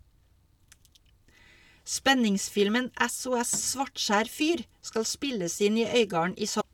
Spenningsfilmen "SOS - Svartskjær fyr" skal spilles inn i Øygarden i